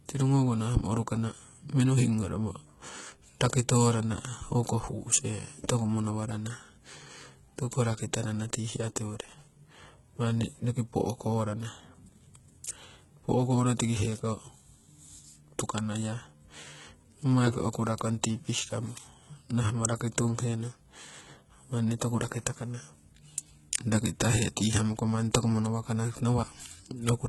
Tirugo ko nahamo urukana meenu hingoromo raki torana hoko hu'see, toku monowarana toku ko rakitarana tii hiya tiwori manni roki po'korana pokoro tiki heko tukana yaa. Nommai ko okura kong tii pihkamo nahamo raki tunghe manni toku raki takana, rakitahe tihamoko manni toku mono wakana roki nawa'